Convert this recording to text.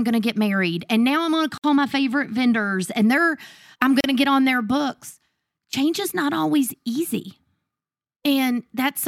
going to get married and now I'm going to call my favorite vendors and they're I'm going to get on their books. Change is not always easy. And that's